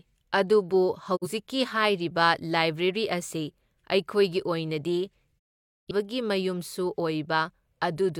ꯑꯗꯨꯕꯨ ꯍꯧꯖꯤꯛꯀꯤ ꯍꯥꯏꯔꯤꯕ ꯂꯥꯏꯕ꯭ꯔꯦꯔꯤ ꯑꯁꯤ ꯑꯩꯈꯣꯏꯒꯤ ꯑꯣꯏꯅꯗꯤ ꯏꯃꯥꯟꯅꯕꯒꯤ ꯃꯌꯨꯝꯁꯨ ꯑꯣꯏꯕ ꯑꯗꯨꯗꯨꯅ